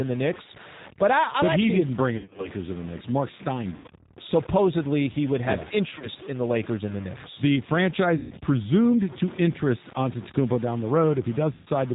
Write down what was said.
and the Knicks. But I, I'll but actually, he didn't bring in the Lakers or the Knicks. Marc Stein did supposedly he would have yeah. interest in the Lakers and the Knicks. The franchise presumed to interest Antetokounmpo down the road if he does decide to